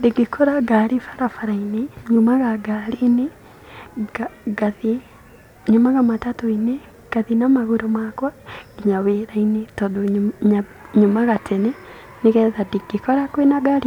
Ingĩkora ngari barabara-inĩ nyumaga ngari-inĩ, ngathiĩ, nyumaga matatũinĩ ngathiĩ na magũrũ makwa nginya wĩrainĩ tondũ nyumaga tene nĩ getha ingĩkora kwĩna ngari